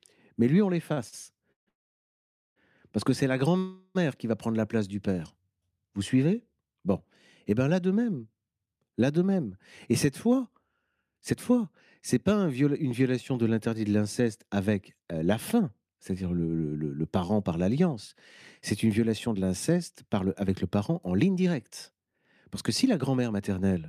Mais lui, on l'efface. Parce que c'est la grand-mère qui va prendre la place du père. Vous suivez Bon. Eh bien là de même. Là de même. Et cette fois, cette fois, c'est pas une violation de l'interdit de l'inceste avec euh, la fin, c'est-à-dire le, le, parent par l'alliance. C'est une violation de l'inceste avec le parent en ligne directe. Parce que si la grand-mère maternelle